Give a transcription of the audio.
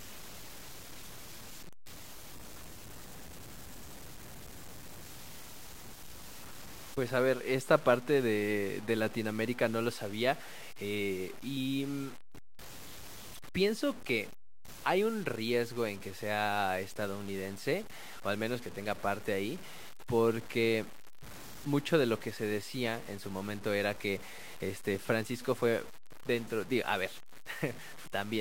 Pues a ver, esta parte de de Latinoamérica no lo sabía eh, y mm, Pienso que hay un riesgo en que sea estadounidense, o al menos que tenga parte ahí, porque mucho de lo que se decía en su momento era que este Francisco fue dentro, digo, a ver, también